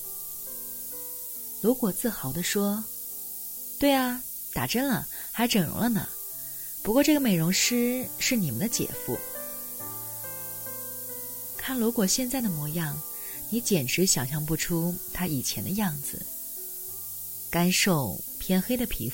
”鲁果自豪的说：“对啊，打针了，还整容了呢。不过这个美容师是你们的姐夫。”看鲁果现在的模样，你简直想象不出她以前的样子。干瘦偏黑的皮